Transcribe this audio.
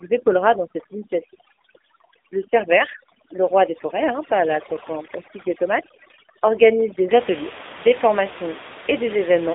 épaulera dans cette initiative. Le Cerver, le roi des forêts, hein, pas la coque en plastique des tomates, organise des ateliers des formations et des événements